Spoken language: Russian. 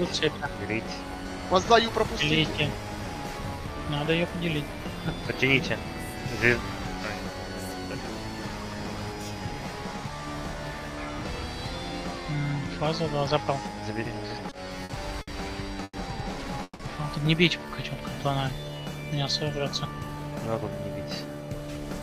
ну, делить. Воздаю пропустить. Делите. Надо ее поделить. Потяните. Звезд... Фазу, да, запал. Забери. А, тут не бить пока четко плана. Не осаживаться. Много не бить.